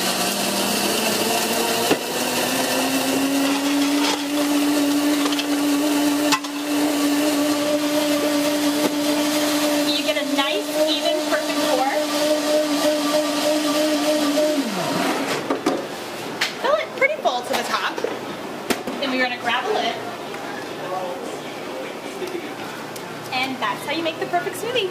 we are going to gravel it. And that's how you make the perfect smoothie.